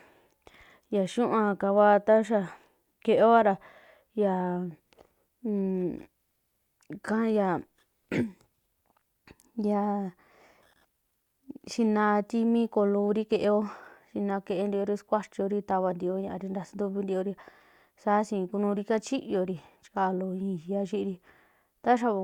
yaniuaka kua ta xaa keeoa ra ya ika, ya ya xinaa timi kolo kuri keeo, xina kee ntiori, sukuachiori tavantio ñaari, ntasantuvi ntiori, a sa sii kunuuri ika chiori chikaao loo ixii iyaa xiiri, ta yaa